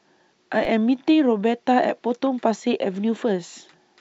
I Am meeting Roberta At Potong Pasir Avenue First